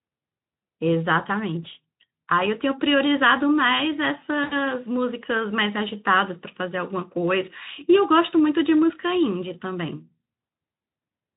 Exatamente. Aí eu tenho priorizado mais essas músicas mais agitadas para fazer alguma coisa. E eu gosto muito de música indie também.